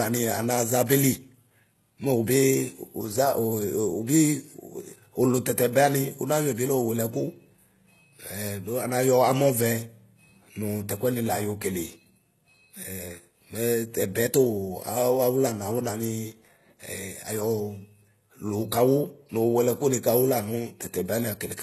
anaʒa beli mɛ wubii uʒa eo wubii uwele la ulu tatɛbɛani, unayɔɛ biloo welɛku. Ɛ du anayɔ amɔvɛ nu tɛkuɛni la yokele. Ɛ mɛɛ tɛbɛ tuu awu awula nawu nanii ee ayoo lukawa nowelɛkunikawu la nu tatɛbɛani akele